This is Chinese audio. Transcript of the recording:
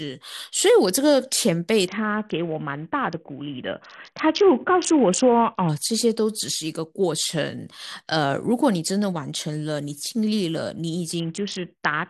师，所以我这个前辈他给我蛮大的鼓励的，他就告诉我说，哦，这些都只是一个过程，呃，如果你真的完成了，你尽力了，你已经就是达